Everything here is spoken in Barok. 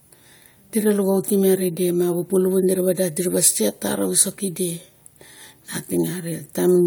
dira lukautim iat ide. Miang a bu puluwun dira wandas diraba se tata ra wisok kide. Taim